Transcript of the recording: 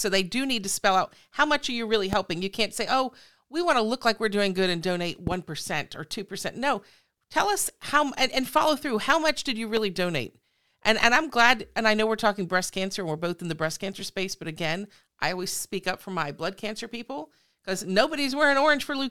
so they do need to spell out how much are you really helping? You can't say, oh, we want to look like we're doing good and donate 1% or 2%. No, tell us how and, and follow through. How much did you really donate? And and I'm glad and I know we're talking breast cancer and we're both in the breast cancer space, but again, I always speak up for my blood cancer people because nobody's wearing orange for